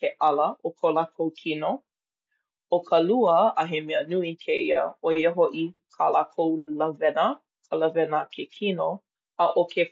ke ʻala o ko lākou kino. ʻO ka lua a he mea nui kēia, ʻo ia kā lākou lawena, ka lawena a ke kino. A ʻo ke